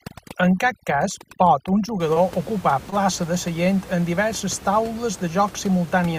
En cap cas pot un jugador ocupar plaça de seient en diverses taules de joc simultàniament.